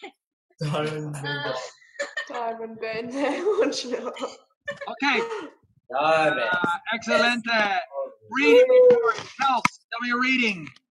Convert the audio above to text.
Darwin Bender. Darwin Bender. okay. Darwin. Uh, excellent. Uh, reading report. Health. Tell me your reading.